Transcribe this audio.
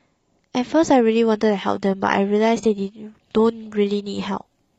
at first I really wanted to help them but I realised that they don't really need help